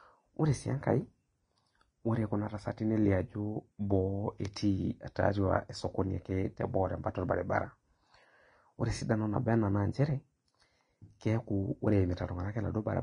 ,ore si enkae ore kuna tasati nelio ajo boo etii tiatua osokoni ake teboo embata orbaribara, ore esidano nabo ena na nchere keaku ore eimita ltunganak oladuo